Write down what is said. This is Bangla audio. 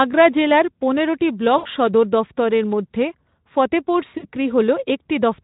আগ্রা জেলার পনেরটি ব্লক সদর দফতরের মধ্যে ফতেপুর সিক্রি হল একটি